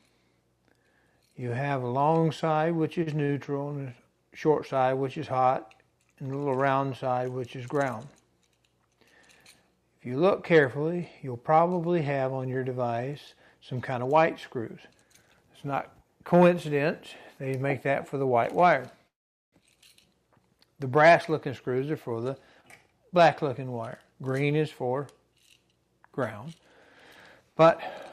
You have a long side, which is neutral, and a short side, which is hot, and a little round side, which is ground. If you look carefully, you'll probably have on your device some kind of white screws. It's not coincidence, they make that for the white wire. The brass looking screws are for the black looking wire. Green is for ground. But